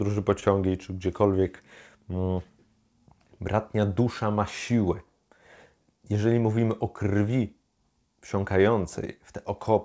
podróży pociągiem, czy gdziekolwiek, mm, bratnia dusza ma siłę. Jeżeli mówimy o krwi wsiąkającej w te okopy,